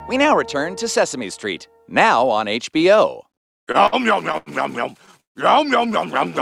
We now return to Sesame Street, now on HBO. Yum, yum, yum, yum, yum. Yum, yum, yum, yum,